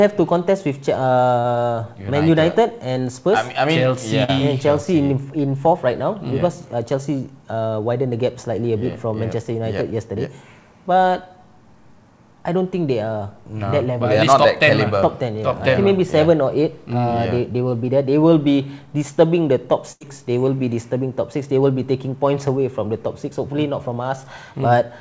have to contest with uh, United. Man United and Spurs. I mean, I mean Chelsea. Yeah. And Chelsea, Chelsea in in fourth right now mm. because uh, Chelsea uh, widened the gap slightly a bit yeah, from yeah, Manchester United yeah, yesterday. Yeah. But I don't think they are no. that level. They are not that top Caliber. Top 10, yeah. Top 10, I think maybe seven yeah. or eight. Mm, uh, yeah. they, they will be there. They will be disturbing the top six. They will be disturbing top six. They will be taking points away from the top six. Hopefully mm. not from us. Mm. But...